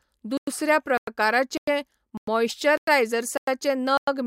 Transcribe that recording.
दुसऱ्या प्रकाराचे मॉइश्चरायझर्साचे नग